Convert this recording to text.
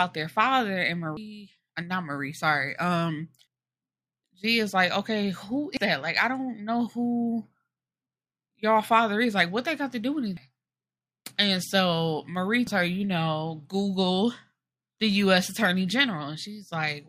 their father and Marie, uh, not Marie, sorry. Um G is like, okay, who that? Like, I don't know who your father is. Like, what they got to do with anything? And so Marie her, you know, Google the US Attorney General. And she's like,